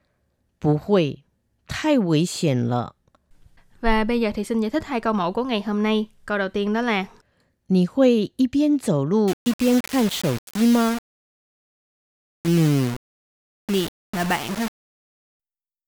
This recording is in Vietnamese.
不会，太危险了。Và bây giờ thì xin giải thích hai câu mẫu của ngày hôm nay. Câu đầu tiên đó là 你会一边走路一边看手机吗？你，你 là bạn ha.